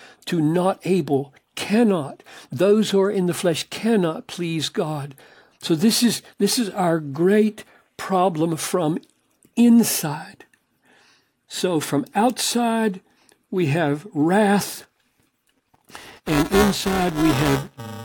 to not able cannot, those who are in the flesh cannot please God. So this is this is our great problem from inside. So from outside we have wrath and inside we have